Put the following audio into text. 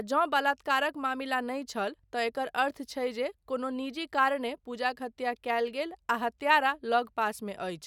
जँ बलात्कारक मामिला नहि छल तँ एकर अर्थ छै जे कोनो निजी कारणे पूजाक हत्या कयल गेल आ हत्यारा लगपासमे अछि।